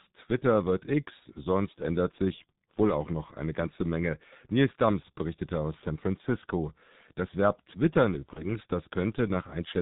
Twitter wird X, sonst ändert sich wohl auch noch eine ganze Menge. Nils Dams berichtete aus San Francisco. Das Verb twittern übrigens, das könnte nach Einschätzung